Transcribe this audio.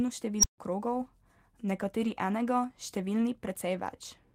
število krogov, nekateri enega, številni precej več.